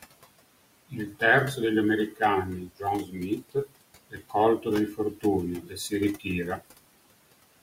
Il terzo degli americani, John Smith, è colto da infortunio e si ritira.